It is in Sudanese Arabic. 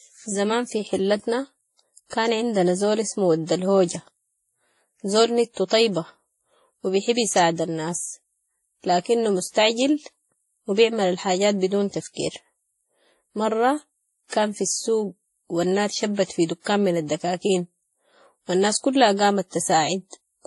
زمان في حلتنا كان عندنا زول اسمو ود الهوجة، زول نيتو طيبة وبيحب يساعد الناس لكنو مستعجل وبيعمل الحاجات بدون تفكير، مرة كان في السوق والنار شبت في دكان من الدكاكين والناس كلها قامت تساعد